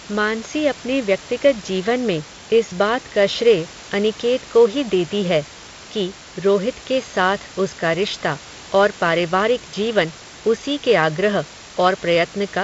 मानसी अपने व्यक्तिगत जीवन में, इस बात का श्रेय, अनिकेत को ही देती है, कि, रोहित के साथ उसका रिश्ता, और पारिवारिक जीवन, उसी के आग्रह, और प्रयत्न का,